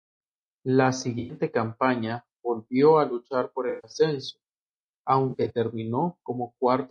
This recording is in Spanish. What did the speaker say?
La siguiente campaña volvió a luchar por ascenso, aunque terminó como cuarto